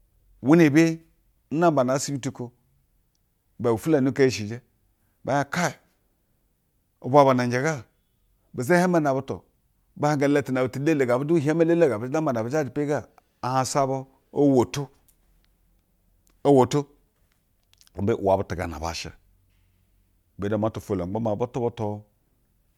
Winebe, nnamba na asibiti ko. Ibe bufielenu buko isheji bee hiej kaye ubwa benenjɛ ga, bu za hieme na butu̱. Ba higya iletu na bu̱tu̱ elele. Habu du iheime elele gabu nambana be zhaje paga ahansa bu o woto. O wotor imbe? Iwe bu̱tu̱ gaa no baa shɛ. Ibɛ du ama twa ifelu ma gba maa butu̱ bu̱tu̱